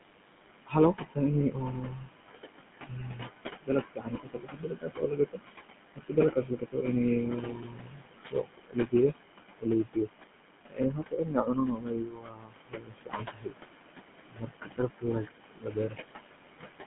Waxaa loo qabtaa inay oo ee dalag fiican oo kasoo baxay dalagas oo la gato. marki dalagaas la gato inay oo suq lageeyo oo la ibiyo ee horta in la cunaan oo ay waay fiican tahay marka dalaga la beero.